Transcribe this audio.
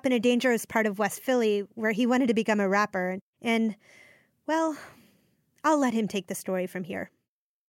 in a dangerous part of West Philly where he wanted to become a rapper. And, well, I'll let him take the story from here.